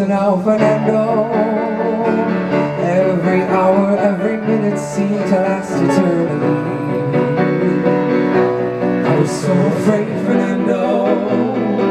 and now, Fernando Every hour, every minute seemed to last eternally. I was so afraid, Fernando